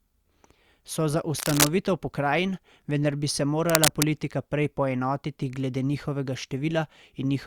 So za ustanovitev pokrajin, vendar bi se morala politika prej poenotiti glede njihovega števila in